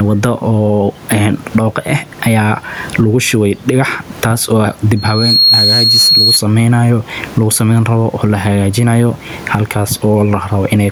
iyo tuulooyinka, maadaama ay fududeyso isu socodka dadka iyo gaadiidka, sidoo kalena kordhiso nabadgelyada iyo raaxada safarka.